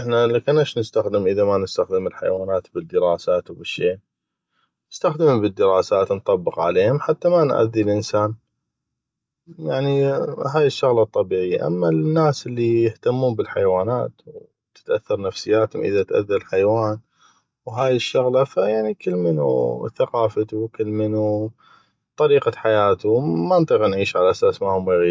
احنا لكن اش نستخدم اذا ما نستخدم الحيوانات بالدراسات وبالشي نستخدمه بالدراسات نطبق عليهم حته ما ناذي الانسان يعني هاي الشغله الطبيعيه اما الناس اللي يهتمون بالحيوانات وتتاثر نفسياتم اذا تاذى الحيوان وهاي الشغله ف يعني كلمن وثقافتو وكلمن وحياتو ما نطيق نعيش حسب ما همه